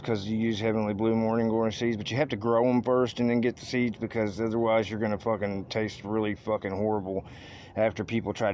because you use heavenly blue morning glory seeds. But you have to grow them first and then get the seeds, because otherwise you're gonna fucking taste really fucking horrible after people try